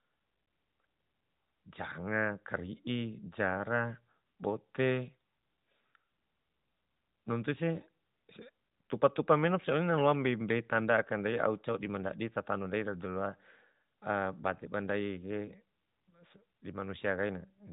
janga, kri'i, jara, bote nuntusi tupa tupa menap siadohon na loa mbei, mbei tanda aka ndai au ncau mandadi tatando ndai ba daloa badeba ndaike di manusia kain.